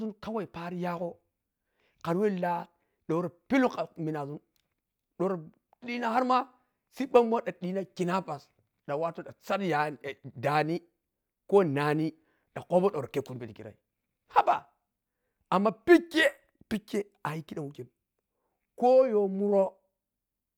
kawai periyhago ḱhariwah lah dhanwori pilikha minaʒuri wardhina arma siƀƀa momi ďandhina kidnap ďanwatu ďansadhi yayani dhani ko nhan khoďan wori khebe kurbe ta khirai haba amma pekhe pekhe ayi khiďam wukhem